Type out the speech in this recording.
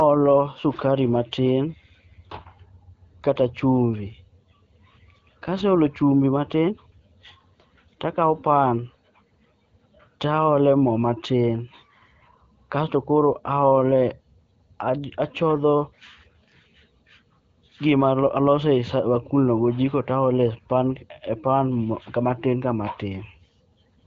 aolo sukari matin kata chumvi. Kaseolo chumbi matin takao pan taole moo matin kasto koro aole, achodho gima alose e san, bakul gi ojiko to aole pan kamatin kamatin.